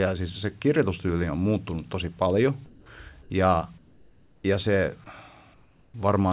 vielä, siis se kirjoitustyyli on muuttunut tosi paljon ja, ja se – varmaan